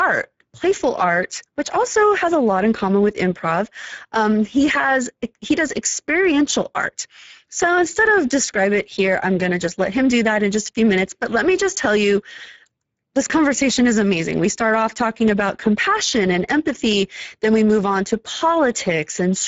art playful art, which also has a lot in common with improv. Um, he has he does experiential art. So instead of describe it here, I'm gonna just let him do that in just a few minutes. But let me just tell you. This conversation is amazing. We start off talking about compassion and empathy, then we move on to politics and